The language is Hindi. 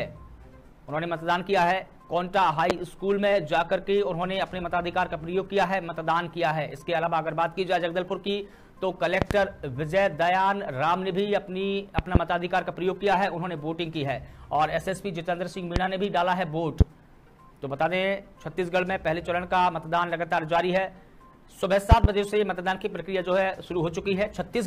उन्होंने मतदान किया है कोंटा हाई स्कूल में जाकर के उन्होंने अपने मताधिकार का प्रयोग किया है मतदान किया है इसके अलावा अगर बात की जाए जगदलपुर की तो कलेक्टर विजय दयान राम ने भी अपनी अपना मताधिकार का प्रयोग किया है उन्होंने वोटिंग की है और एसएसपी जितेंद्र सिंह मीणा ने भी डाला है वोट तो बता दें छत्तीसगढ़ में पहले चरण का मतदान लगातार जारी है सुबह सात बजे से मतदान की प्रक्रिया जो है शुरू हो चुकी है छत्तीसगढ़